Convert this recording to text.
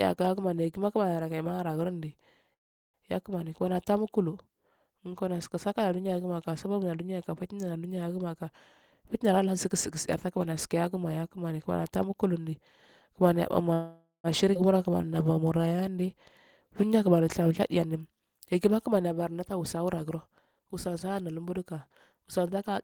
shadiyaga yaggima kimaniya mharngurdi ya jamani, kimaniya tamu kulu kimaniyaskulsakal yargimaka fitonaro nalhansi gusugusu laskiya gamo kimaniya tamu landi. laminayabomi ashir'ahakmo kimaniya moraya-di, yinda kimaniya shawo shaliyangun wusa sambumka,